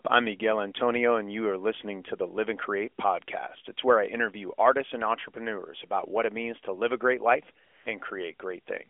I'm Miguel Antonio, and you are listening to the Live and Create podcast. It's where I interview artists and entrepreneurs about what it means to live a great life and create great things.